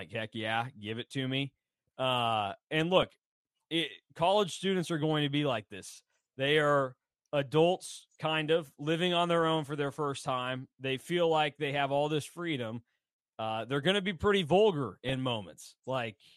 like, heck yeah, give it to me. Uh, and look, it, college students are going to be like this. They are adults, kind of living on their own for their first time. They feel like they have all this freedom. Uh, they're going to be pretty vulgar in moments, like